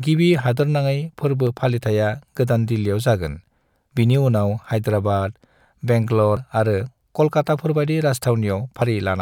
गिबि हादोरनाङै फोरबो फालिथाया गोदान दिल्लिआव जागोन, बिनि उनाव हैदराबाद, बेंगलर आरो कलकाताफोरबादि राजथावनिआव फारि